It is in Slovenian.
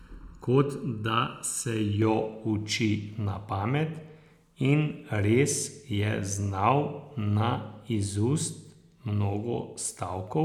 Kot da se jo uči na pamet, in res je znal na izust mnogo stavkov,